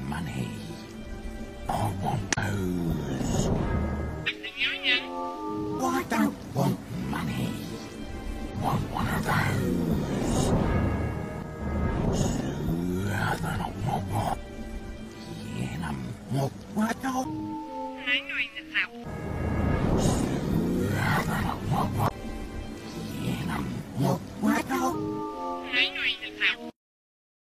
money. I want those. Western Union. I don't want money. want one of those. Yeah, I know it's ignoring them.